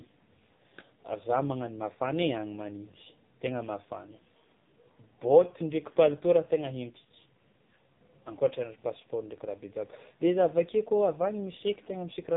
a za magnano mafana ai any manintsy, tegna mafana, baoty ndraiky palitao raha tegna entiky, ankoatran'ny passeport ndraiky raha be jiaby, de izy avy ake koa avy agny misaiky tegna misaiky